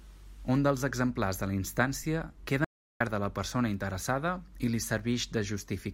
Un dels exemplars de la instància queda de la persona interessada i li servix de justificant.